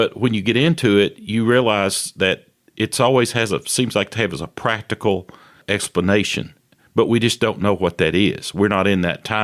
But when you get into it, you realize that it's always has a seems like to have as a practical explanation but we just don't know what that is. We're not in that time